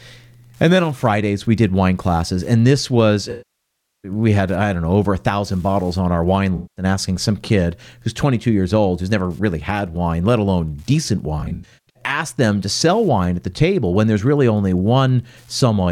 and then on Fridays we did wine classes, and this was we had I don't know over a thousand bottles on our wine asking some kid who's 22 years old who's never really had wine, let alone decent wine, to ask them to sell wine at the table when there's really only one sommelier